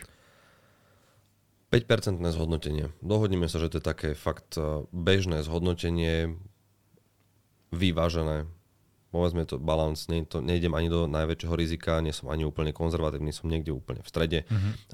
5-percentné zhodnotenie. Dohodneme sa, že to je také fakt eh, bežné zhodnotenie, vyvážené, povedzme to balance, ne, to, nejdem ani do najväčšieho rizika, nie som ani úplne konzervatívny, som niekde úplne v strede. Mm-hmm.